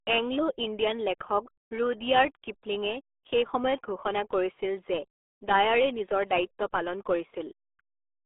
Anglo-Indian লেখক Rudyard কিপলিঙে সেই সময়ত ঘোষণা কৰিছিল যে ডায়াৰে নিজৰ দায়িত্ব পালন কৰিছিল।